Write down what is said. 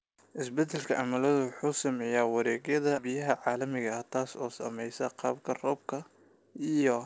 Isbeddelka cimiladu wuxuu saameeyaa wareegyada biyaha caalamiga ah, taas oo saamaysa qaabka roobka iyo